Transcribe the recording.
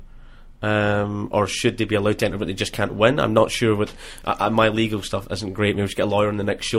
Um, or should they be allowed to enter, but they just can't win? I'm not sure. What uh, uh, my legal stuff isn't great. Maybe we should get a lawyer on the next show